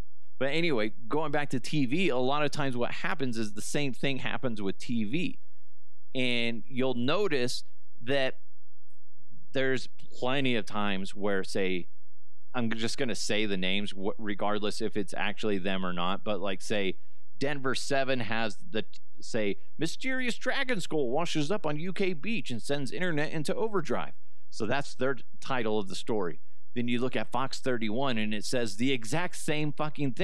But anyway, going back to TV, a lot of times what happens is the same thing happens with TV. And you'll notice that there's plenty of times where say I'm just going to say the names regardless if it's actually them or not, but like say Denver 7 has the say mysterious dragon skull washes up on UK beach and sends internet into overdrive. So that's their title of the story. Then you look at Fox 31 and it says the exact same fucking